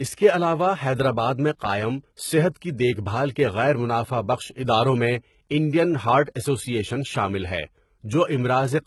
اس کے علاوہ، حیدرآباد میں قائم صحت کی دیکھ بھال کے غیر منافع بخش اداروں میں انڈین ہارٹ ایسوسی ایشن شامل ہے، جو امراض